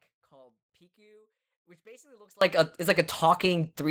like a it's like a talking